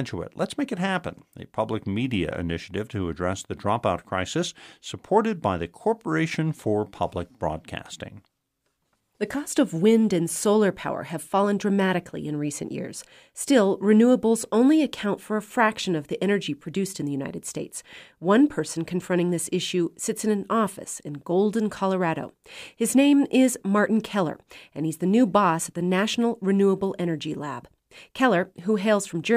Graduate. Let's Make It Happen, a public media initiative to address the dropout crisis supported by the Corporation for Public Broadcasting. The cost of wind and solar power have fallen dramatically in recent years. Still, renewables only account for a fraction of the energy produced in the United States. One person confronting this issue sits in an office in Golden, Colorado. His name is Martin Keller, and he's the new boss at the National Renewable Energy Lab. Keller, who hails from